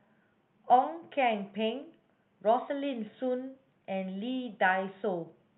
Ong Kian Peng Rosaline Soon and Lee Dai Soh